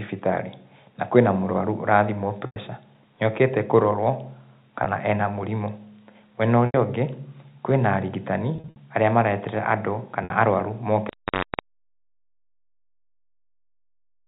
thibitarĩ na kwĩna mũrũaru ũrathimwo pressure, okĩte kũrorwo kana ena mũrimũ. Mwena ũrĩa ũngĩ kwĩna arigitani arĩa mareterera andũ kana arũaru moke kũrorwo mĩrimũ.